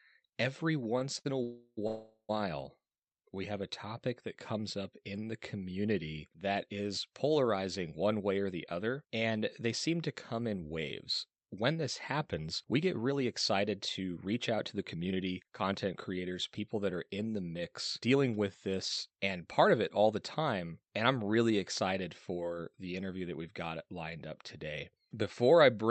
Every once in a while, we have a topic that comes up in the community that is polarizing one way or the other, and they seem to come in waves when this happens, we get really excited to reach out to the community, content creators, people that are in the mix dealing with this and part of it all the time. And I'm really excited for the interview that we've got lined up today. Before I bring